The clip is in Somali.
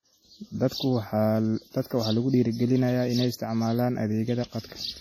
Dadka waxaa lagu dhiirigelinayaa inay isticmaalaan adeegyada khadka.